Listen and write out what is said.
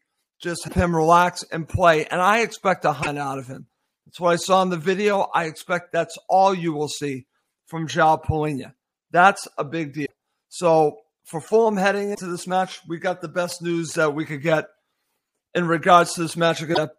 just him relax and play. And I expect 100% out of him. That's what I saw in the video. I expect that's all you will see from João Palhinha. That's a big deal. So for Fulham heading into this match, we got the best news that we could get in regards to this match against that